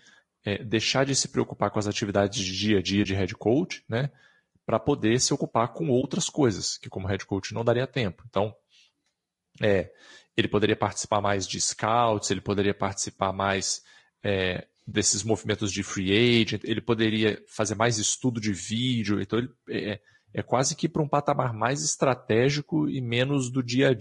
é, deixar de se preocupar com as atividades de dia a dia de head coach, né? para poder se ocupar com outras coisas, que como head coach não daria tempo. Então, é, ele poderia participar mais de scouts, ele poderia participar mais é, desses movimentos de free agent, ele poderia fazer mais estudo de vídeo. Então, ele, é, é é quase que para um patamar mais estratégico e menos do dia a